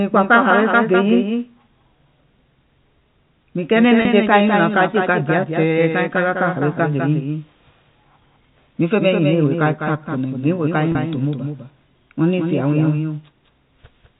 Mìŋ kɔ̀à ka hawe ka gè nyiiŋ, mìŋ kɛɛnɛ̀ŋ ka nyùnàŋ ka jè ka dià tɛ̀ɛ̀ kaìŋ ka ka ka hawe ka gè nyiiŋ. Miŋ fè bɛìŋ hinie wèè ka nyɛ̀nɛ̀ŋ gbiŋ wèè ka nyɛ̀nɛ̀ŋ tòmo bà,